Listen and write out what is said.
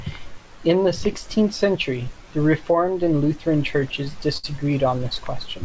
In the sixteenth century, the Reformed and Lutheran churches disagreed on this question.